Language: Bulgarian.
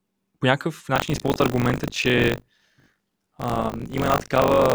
по някакъв начин използват аргумента, че а, има една такава